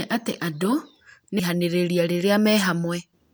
atĩ andũ kũraihanĩrĩria rĩrĩa me hamwe